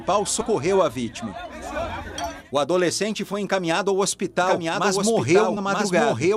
socorreu a vítima. O adolescente foi encaminhado ao hospital, mas morreu na madrugada.